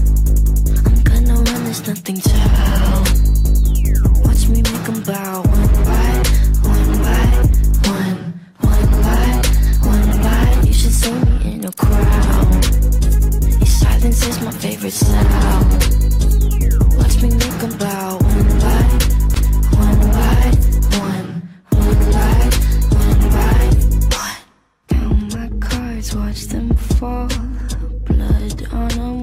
I'm gonna run, there's nothing to help Watch me make them bow One by, one by, one, one by, one by. You should see me in a crown Your silence is my favorite sound Cards watch them fall, blood on a